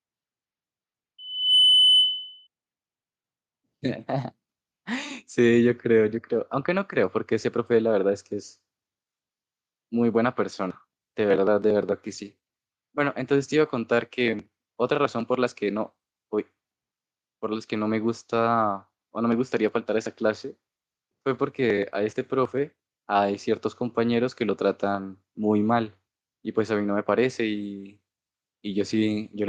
Sí, yo creo, yo creo, aunque no creo, porque ese profe la verdad es que es muy buena persona, de verdad, de verdad que sí. Bueno, entonces te iba a contar que otra razón por las que no... voy por los que no me gusta o no me gustaría faltar a esa clase fue porque a este profe hay ciertos compañeros que lo tratan muy mal y pues a mí no me parece y, y yo sí, yo